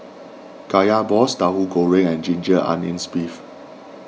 Kaya Balls Tauhu Goreng and Ginger Onions Beef